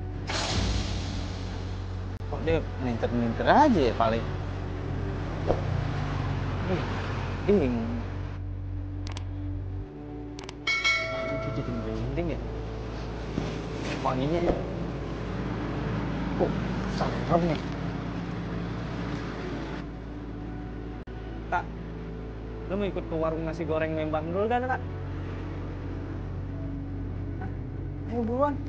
kok dia melintir-melintir aja ya paling ding ding itu jadi merinding ya wanginya ya kok serem nih ya? kak lo mau ikut ke warung nasi goreng membang dulu kan kak Ayo buruan.